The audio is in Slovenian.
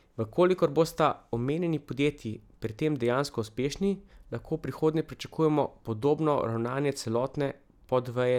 V kolikor bosta omenjeni podjetji pri tem dejansko uspešni, lahko v prihodnje pričakujemo podobno ravnanje celotne podveje